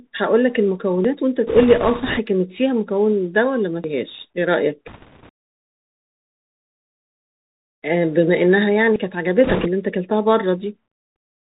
هقول لك المكونات وانت تقول لي اه صح كانت فيها مكون ده ولا ما فيهاش ايه رأيك آه بما انها يعني كانت عجبتك اللي انت اكلتها بره دي